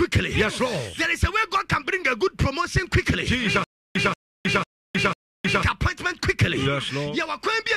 quickly. Yes, Lord. There is a way God can bring a good promotion quickly. Jesus. appointment quickly. Yes, Lord. Mm.